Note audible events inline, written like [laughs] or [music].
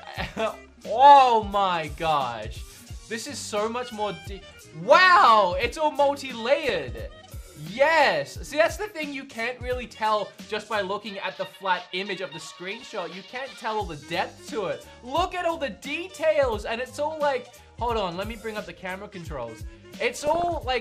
[laughs] oh my gosh. This is so much more Wow, it's all multi-layered. Yes! See, that's the thing you can't really tell just by looking at the flat image of the screenshot. You can't tell all the depth to it. Look at all the details, and it's all like, hold on, let me bring up the camera controls. It's all